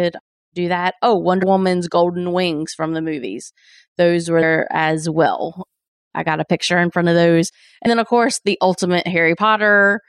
do that. Oh, Wonder Woman's golden wings from the movies. Those were there as well. I got a picture in front of those. And then, of course, the ultimate Harry Potter